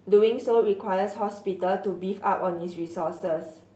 doing so requires hospital to beef up on its resources